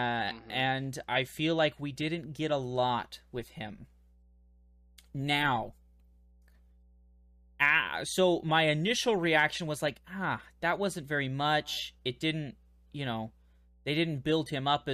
mm-hmm. and I feel like we didn't get a lot with him. Now, ah, so my initial reaction was like, ah, that wasn't very much. It didn't, you know, they didn't build him up